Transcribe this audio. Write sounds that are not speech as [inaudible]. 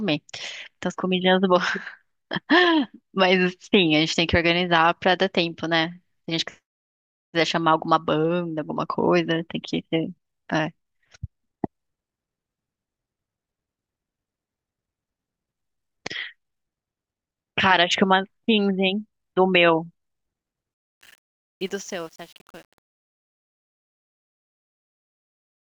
comer. Então, as comidinhas boas. [laughs] Mas, sim, a gente tem que organizar pra dar tempo, né? Se a gente quiser chamar alguma banda, alguma coisa, tem que ter. É. Cara, acho que umas 15, hein? Do meu. E do seu, você acha que quantas?